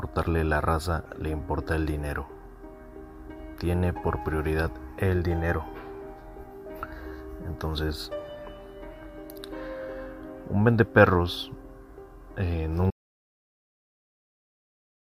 importarle la raza, le importa el dinero. Tiene por prioridad el dinero. Entonces, un de perros eh, nunca